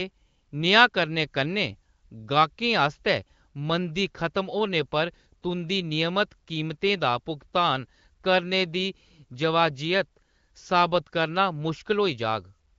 नेहा करने कन्नै गाह्‌‌कें आस्तै मंदी खतम होने पर तुंʼदी नियमत कीमतें दा भुगतान करने दी जवाजियत साबत करना मुश्कल होई जाह्‌ग।